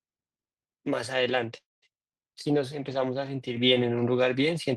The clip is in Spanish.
más adelante. Si nos empezamos a sentir bien en un lugar bien, siento que vamos a